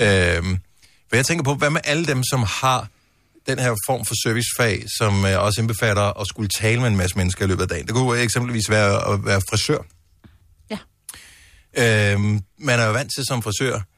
Øhm, for jeg tænker på, hvad med alle dem, som har den her form for servicefag, som øh, også indbefatter at skulle tale med en masse mennesker i løbet af dagen. Det kunne eksempelvis være at være frisør. Ja. Øhm, man er jo vant til som frisør